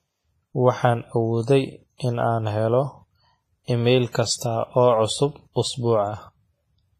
waxaan awooday in aan helo iimayl kasta oo cusub usbuuca